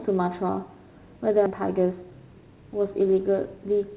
Sumatra where there and tigers was illegally